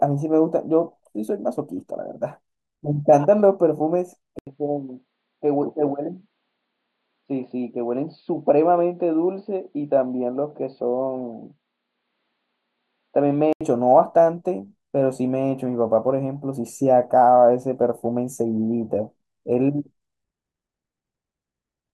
a mí sí me gusta, yo sí soy masoquista, la verdad. Me encantan los perfumes que son, que, hue- que huelen, sí, sí, que huelen supremamente dulce y también los que son, también me he hecho, no bastante, pero sí me he hecho. Mi papá, por ejemplo, sí se acaba ese perfume enseguidita. Él